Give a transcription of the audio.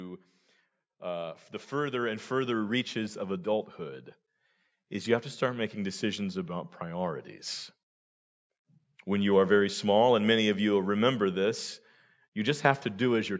uh, the further and further reaches of adulthood is you have to start making decisions about priorities. When you are very small, and many of you will remember this, you just have to do as you're